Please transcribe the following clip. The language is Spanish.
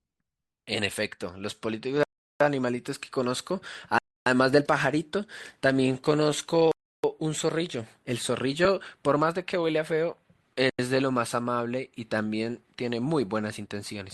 En efecto, los políticos animalitos que conozco, además del pajarito, también conozco un zorrillo. El zorrillo, por más de que huele a feo, es de lo más amable y también tiene muy buenas intenciones.